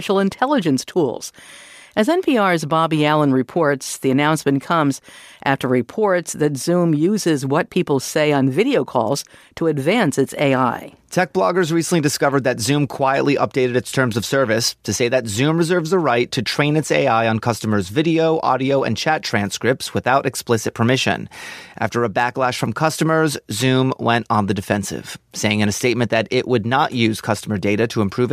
intelligence tools. As NPR's Bobby Allyn reports, the announcement comes after reports that Zoom uses what people say on video calls to advance its AI. Tech bloggers recently discovered that Zoom quietly updated its terms of service to say that Zoom reserves the right to train its AI on customers' video, audio, and chat transcripts without explicit permission. After a backlash from customers, Zoom went on the defensive, saying in a statement that it would not use customer data to improve